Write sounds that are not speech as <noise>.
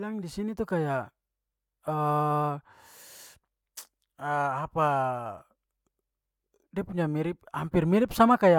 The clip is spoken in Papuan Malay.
di sini tu kayak <hesitation> <noise> <hesitation> apa, da punya mirip- hampir mirip sama